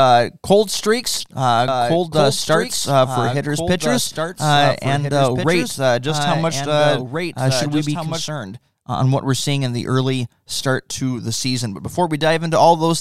uh, cold streaks, uh, cold starts for hitters, pitchers, and rate just how much should we be concerned. Uh, on what we're seeing in the early start to the season. But before we dive into all those